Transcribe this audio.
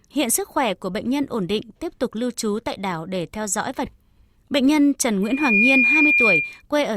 Hiện sức khỏe của bệnh nhân ổn định, tiếp tục lưu trú tại đảo để theo dõi và Bệnh nhân Trần Nguyễn Hoàng Nhiên, 20 tuổi, quê ở